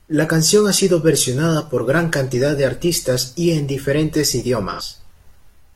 La canción ha sido versionada por gran cantidad de artistas y en diferentes idiomas.